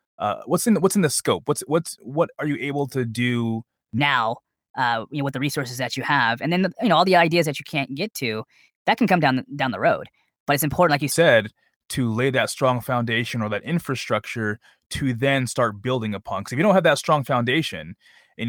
uh, what's in the, what's in the scope? What's what's what are you able to do now uh, you know, with the resources that you have, and then you know all the ideas that you can't get to, that can come down down the road. But it's important, like you said, to lay that strong foundation or that infrastructure to then start building upon. Because if you don't have that strong foundation, you